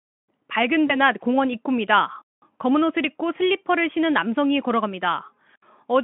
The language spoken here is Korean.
밝은 대낮 공원 입구입니다. 검은 옷을 입고 슬리퍼를 신은 남성이 걸어갑니다. 어제